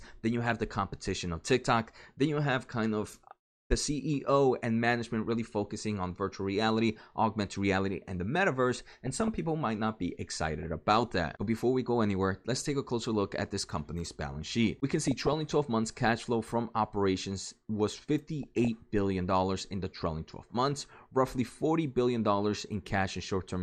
Then you have the competition of TikTok. Then you have kind of the CEO and management really focusing on virtual reality, augmented reality, and the metaverse, and some people might not be excited about that. But before we go anywhere, let's take a closer look at this company's balance sheet. We can see trailing 12 months cash flow from operations was $58 billion in the trailing 12 months, roughly $40 billion in cash and short term